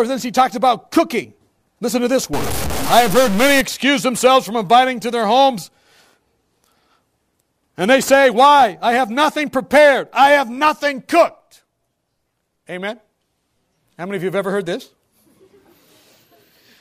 then she talks about cooking. Listen to this one. I have heard many excuse themselves from inviting to their homes. And they say, Why? I have nothing prepared. I have nothing cooked. Amen. How many of you have ever heard this?